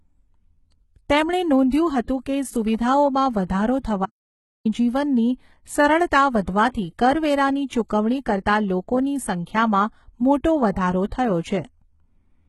તેમણે નોંધ્યું હતું કે, સુવિધાઓમાં વધારો થવાથી જીવનની સરળતા વધવાથી કરવેરાની ચુકવણી કરતાં લોકોની સંખ્યામાં મોટો વધારો થયો છે.